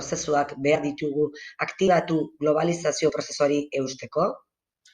prozesuak behar ditugu aktibatu globalizazio prozesuari eusteko?